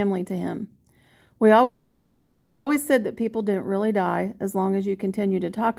family to him. We always said that people didn't really die as long as you continue to talk